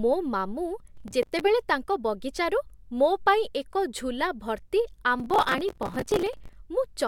ମୋ ମାମୁଁ ଯେତେବେଳେ ତାଙ୍କ ବଗିଚାରୁ ମୋ ପାଇଁ ଏକ ଝୁଲା ଭର୍ତ୍ତି ଆମ୍ବ ଆଣି ପହଞ୍ଚିଲେ, ମୁଁ